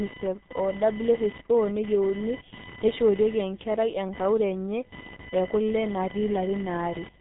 UNICEF, WHO, neyieuni nishorieki enkerai enkauri enye kulebnaata ilarin aare